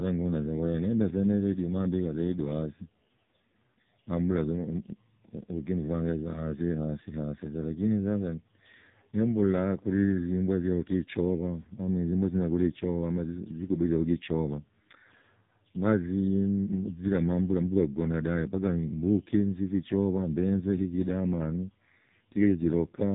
tza ningoni bulahi mambi tsa nzeiadio mala embika tza eredio haizi mambula alukina lwanje ahasi yaho lakini sasa nimbula kulitzimbua zioki choba nomba tzimbio zinagula shoba nomba tziguba zihoka choba mzi zindama nkhukona dabi mala embuki tziku choba benzi ki kidananu schira tziloka